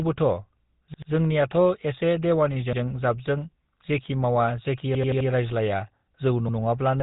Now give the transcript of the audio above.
जोंनियाथ एसे देवानिजों जाबजों जेखि मावा जेखि रायज्लाया जौ नङाब्लानो